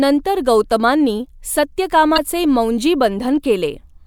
नंतर गौतमांनी सत्यकामाचे मौंजीबंधन केले.